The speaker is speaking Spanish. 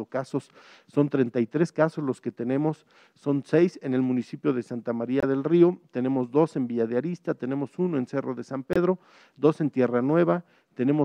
casos, son 33 casos los que tenemos, son 6 en el municipio de Santa María del Río, tenemos 2 en Villa de Arista, tenemos 1 en Cerro de San Pedro, 2 en Tierra Nueva, tenemos